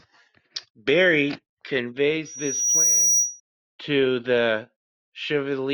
Barry conveys this plan to the Chevalier,